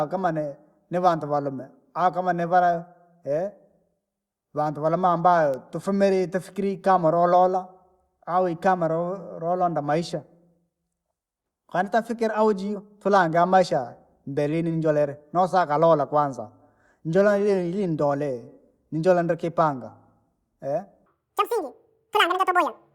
kama ne- nevandu valume, au kama nivala, vantu valume ambayo tufumile tufikire ikamololola. Au ika moloulo loulonda maisha, kwani tafikira aujio tulange amaisha, mbeleni ianjolele, nousakala lola kwanza. Njola njole, ninjola ndri kiipanga, chamsingi tulange nijole toobooyaa.